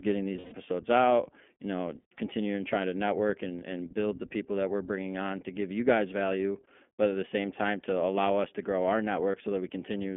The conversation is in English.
getting these episodes out, you know, continuing trying to network and, and build the people that we're bringing on to give you guys value but at the same time to allow us to grow our network so that we continue